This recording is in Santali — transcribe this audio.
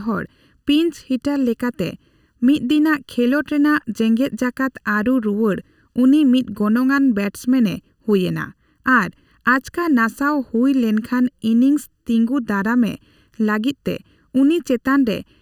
ᱢᱤᱫᱦᱚᱲ ᱯᱤᱧᱪᱼᱦᱤᱴᱟᱨ ᱞᱮᱠᱟᱛᱮ ᱢᱤᱫᱫᱤᱱᱟᱜ ᱠᱷᱮᱞᱚᱰ ᱨᱮᱱᱟᱜ ᱡᱮᱸᱜᱮᱛᱡᱟᱠᱟᱛ ᱟᱹᱨᱩ ᱨᱩᱣᱟᱹᱲᱨᱮ ᱩᱱᱤ ᱢᱤᱫ ᱜᱚᱱᱚᱝᱟᱱ ᱵᱮᱴᱥᱢᱮᱱ ᱮ ᱦᱩᱭᱮᱱᱟ ᱟᱨ ᱟᱪᱠᱟ ᱱᱟᱥᱟᱣ ᱦᱩᱭ ᱞᱮᱱᱠᱷᱟᱱ ᱤᱱᱤᱝᱥ ᱛᱤᱸᱜᱩ ᱫᱟᱨᱟᱢᱮ ᱞᱟᱹᱜᱤᱫᱛᱮ ᱩᱱᱤ ᱪᱮᱛᱟᱱᱨᱮ